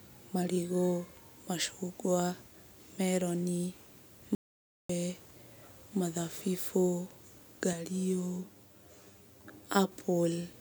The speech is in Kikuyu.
marigũ, macungwa, meroni, mathabibũ, ngario, apple,